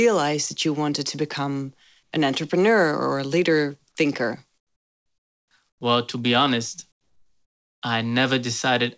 realize that you wanted to become an entrepreneur or a leader thinker? Well, to be honest, I never decided